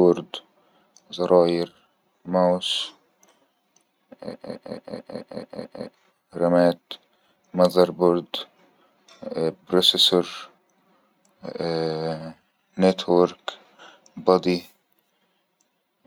كيبورد زراير ماوس رمات ماذربورد بروسيسور ءءءه نتورك بدي